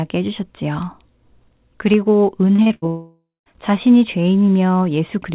주셨지요. 그리고 은혜로 자신이 죄인이며 예수